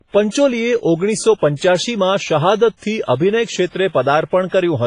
પંચોલીએ ઓગણીસસો પંચ્યાશીમાં 'શહાદત'થી અભિનય ક્ષેત્રે પદાર્પણ કર્યું